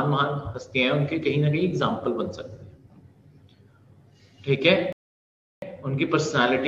महान हस्तियां हैं उनके कहीं ना कहीं एग्जाम्पल बन सकते हैं ठीक है उनकी पर्सनालिटी